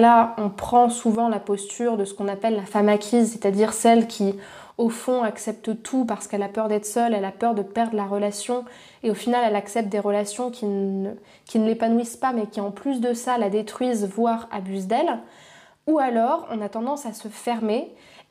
cas-là on prend souvent la posture de ce qu'on appelle la femme acquise, c'est-à-dire celle qui au fond accepte tout parce qu'elle a peur d'être seule, elle a peur de perdre la relation et au final elle accepte des relations qui ne l'épanouissent pas mais qui en plus de ça la détruisent voire abusent d'elle. Ou alors, on a tendance à se fermer